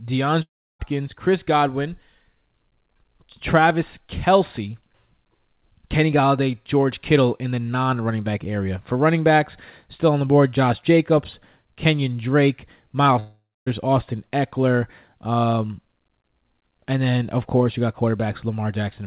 DeAndre Hopkins, Chris Godwin, Travis Kelce, Kenny Golladay, George Kittle in the non running back area. For running backs, still on the board Josh Jacobs, Kenyon Drake, Miles Austin Ekeler. Um, and then, of course, you got quarterbacks Lamar Jackson